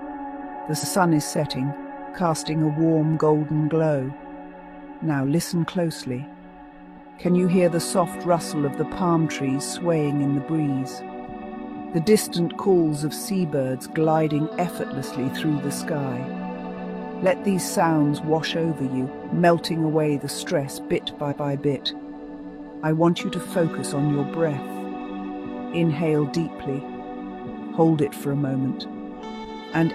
The sun is setting, casting a warm golden glow now listen closely. Can you hear the soft rustle of the palm trees swaying in the breeze? The distant calls of seabirds gliding effortlessly through the sky. Let these sounds wash over you, melting away the stress bit by bit. I want you to focus on your breath. Inhale deeply, hold it for a moment, and